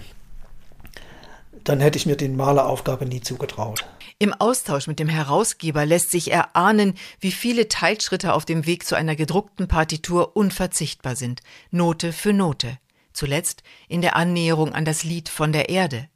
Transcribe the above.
dann hätte ich mir den Maleraufgabe nie zugetraut. Im Austausch mit dem Herausgeber lässt sich erahnen, wie viele Teilschritte auf dem Weg zu einer gedruckten Partitur unverzichtbar sind, Note für Note. Zuletzt in der Annäherung an das Lied von der Erde.